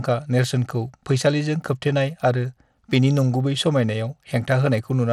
नेरसोनखौ फैसालिजों खोबथेनाय आरो बेनि नंगुबै समायनायाव हेंथा होनायखौ